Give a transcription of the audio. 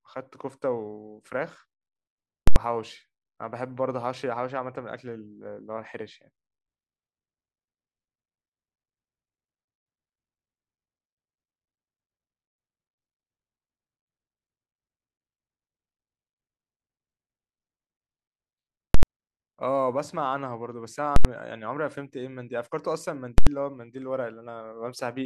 كفته وفراخ وحوشي انا بحب برضه حوشي حوشي عامه من الاكل اللي هو الحرش يعني. اه بسمع عنها برضو بس انا عم- يعني عمري ما فهمت ايه المنديل افكرته اصلا المنديل اللي هو المنديل الورق اللي انا بمسح بيه